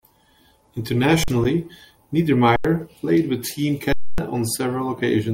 Internationally, Niedermayer played with Team Canada on several occasions.